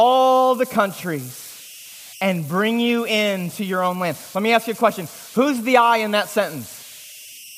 all the countries and bring you into your own land. Let me ask you a question. Who's the I in that sentence?